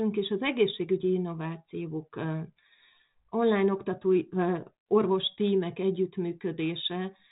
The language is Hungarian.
és az egészségügyi innovációk, eh, online oktatói orvos tímek együttműködése,